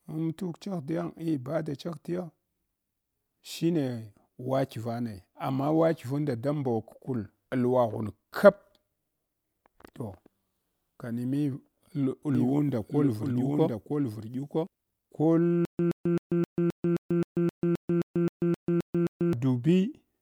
amtu kch ghdiya ambadach ghdiya shine wadgivane ya amma wadwunanda da mbokun luwaghun kap toh ka menu lu luwunda kol virdluko kol dubi